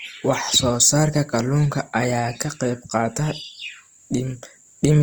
Wax soo saarka kalluunka ayaa ka qayb qaata